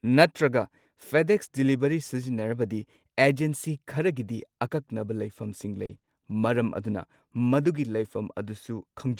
ꯅꯠꯇ꯭ꯔꯒ FedEx delivery ꯁꯤꯖꯤꯟꯅꯔꯕꯗꯤ agency ꯈꯔꯒꯤꯗꯤ ꯑꯀꯛꯅꯕ ꯂꯩꯐꯝꯁꯤꯡ ꯂꯩ, ꯃꯔꯝ ꯑꯗꯨꯅ ꯃꯗꯨꯒꯤ ꯂꯩꯐꯝ ꯑꯗꯨꯁꯨ